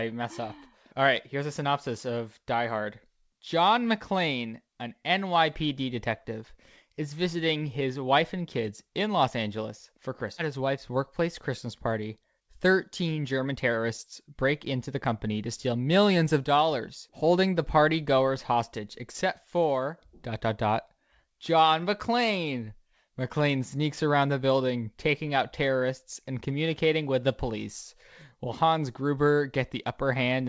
mess up. All right, here's a synopsis of Die Hard. John McClane, an NYPD detective, is visiting his wife and kids in Los Angeles for Christmas. at his wife's workplace Christmas party, 13 German terrorists break into the company to steal millions of dollars, holding the party goers hostage, except for dot dot dot John McClane. McClane sneaks around the building, taking out terrorists and communicating with the police. Will Hans Gruber get the upper hand